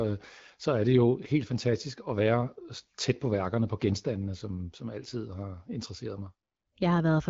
øh, så er det jo helt fantastisk at være tæt på værkerne, på genstandene, som, som altid har interesseret mig. Jeg har været